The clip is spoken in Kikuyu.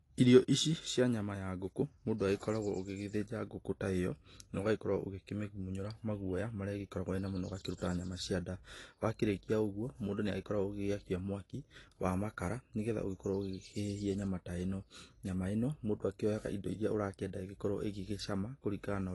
Irio ici cia nyama ya ngũkũ, mũndũ agĩkoragwo ũgĩgĩthĩnja ngũkũ ta ĩyo, na ũgagĩkorwo ũgĩkĩmĩmunyũra maguoya marĩa ĩgĩkoragwo ĩnamo na ũgakĩruta nyama cia nda. Wakĩrĩkia ũgũo, mũndũ nĩ agĩkoragwo ũgĩgĩakia mwaki wa makara, nĩgetha ũgĩkorwo ũgĩkĩhĩhia nyama ta ĩno. Nyama ĩno, mũndũ akĩoyaga indo irĩa ũkoragwo ũgĩkĩenda ĩgĩkorwo ĩgĩcama, kũringana na